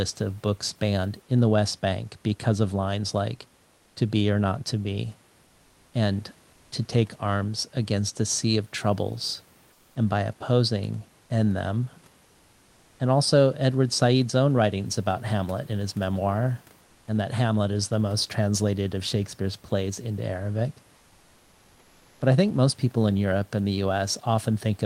list of books banned in the West Bank because of lines like to be or not to be, and to take arms against a sea of troubles, and by opposing, end them. And also Edward Said's own writings about Hamlet in his memoir, and that Hamlet is the most translated of Shakespeare's plays into Arabic. But I think most people in Europe and the US often think